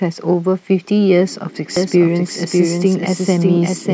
has over fifty years of experience assisting S M E's in